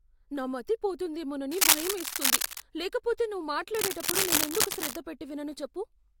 నా మతి పోతుందేమోనని భయమేస్తుంది, లేకపోతే నువ్వు మాట్లాడేటప్పుడు నేను ఎందుకు శ్రద్ధ పెట్టి వినను చెప్పు?